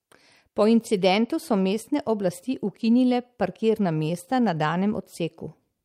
Po incidentu so mestne oblasti ukinile parkirna mesta na danem odseku.